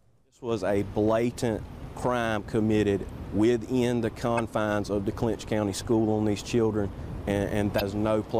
This was a blatant crime committed within the confines of the Clinch County School on these children, and, and that has no